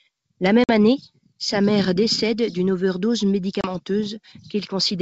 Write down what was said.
La même année, sa mère décède d’une overdose médicamenteuse qu’il considère